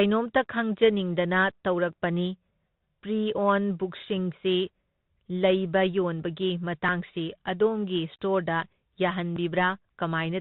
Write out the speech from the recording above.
ꯀꯩꯅꯣꯝꯇ ꯈꯪꯖꯅꯤꯡꯗꯅ ꯇꯧꯔꯛꯄꯅꯤ, ꯄ꯭ꯔꯤ ꯑꯣꯟ ꯕꯨꯛꯁꯤꯡꯁꯤ ꯂꯩꯕ ꯌꯣꯟꯕꯒꯤ ꯃꯇꯥꯡꯁꯤ ꯑꯗꯣꯝꯒꯤ ꯁ꯭ꯇꯣꯔꯗ ꯌꯥꯍꯟꯕꯤꯕ꯭ꯔꯥ? ꯀꯃꯥꯏꯅ